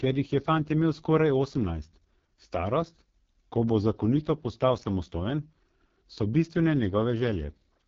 Ker jih je fant imel skoraj osemnajst, starost, ko bo zakonito postal samostojen, so bistvene njegove želje.